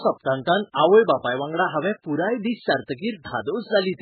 सप्ततांत आवय बापाय वांगडा हावें पुराय दीस सारतकीर धादोस जालीं तीं.